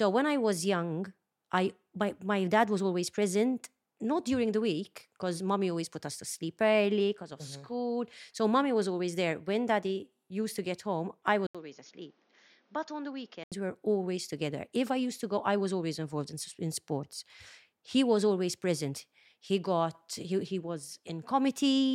when I was young, I my, my dad was always present, not during the week, because mommy always put us to sleep early because of mm-hmm. school. So mommy was always there. When daddy used to get home, I was always asleep. But on the weekends, we were always together. If I used to go, I was always involved in, in sports. He was always present he got he, he was in committees